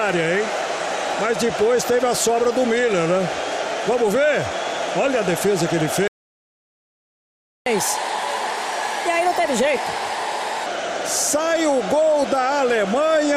hein? mas depois teve a sobra do Miller, né? Vamos ver? Olha a defesa que ele fez. E aí não teve jeito. Sai o gol da Alemanha